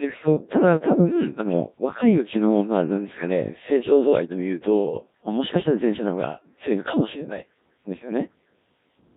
で、そう、ただ多分、あの、若いうちの、まあ、なんですかね、成長度合いというと、まあ、もしかしたら前者の方が強いのかもしれないですよね。